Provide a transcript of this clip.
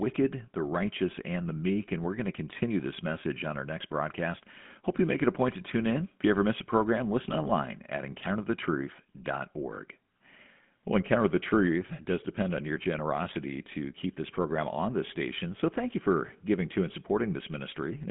wicked, the righteous and the meek. And we're going to continue this message on our next broadcast. Hope you make it a point to tune in. If you ever miss a program, listen online at encounterthetruth.org. Well, Encounter the Truth does depend on your generosity to keep this program on this station. So thank you for giving to and supporting this ministry. And